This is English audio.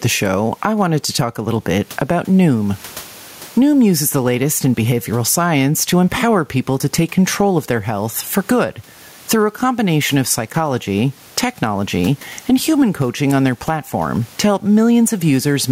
the show, I wanted to talk a little bit about Noom. Noom uses the latest in behavioral science to empower people to take control of their health for good through a combination of psychology, technology, and human coaching on their platform to help millions of users